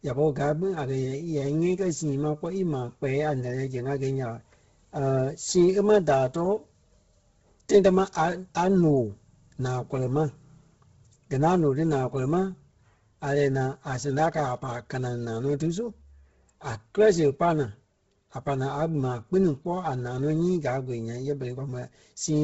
Ya pɔri gaa kpîŋ a yɛ- ya e íŋɛi kɛ́ sîi ma kpɔ́ ímaa kpɛɛ a ǹɛ́lɛɛ zɛŋ a gɛi nya ɓa sìi e máŋ daai tɔɔ tãi támaa a- a- ǹoo naa kɔlɔ ma. Gɛ ni a ǹoo tí naa kɔlɔ ma, a lɛ́ɛ naa a sɛŋ da káa a pai a kanaŋ nanɔ̂ɔ tí su a kirɛ siɣe a pai naa. A pa naa a maa kpiniŋ kpɔ́ a nanɔ̂ɔ nyii káa ŋ̀goi nyaŋ yɛ berei kwa môi la sîi